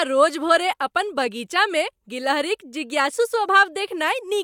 रोज भोरे अपन बगीचामे गिलहरिक जिज्ञासु स्वभाव देखनाय नीक